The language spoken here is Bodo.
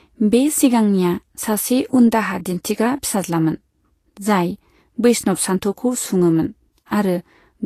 बे सिगांनिया सासे उनदाहा दिन्थिग्रा फिसाज्लामोन, जाय बैष्णव सानथौखौ सुङोमोन, आरो